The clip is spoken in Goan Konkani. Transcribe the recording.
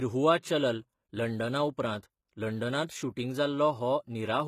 निरहुआ चलल लंडना उपरांत लंडनांत शुटींग जाल्लो हो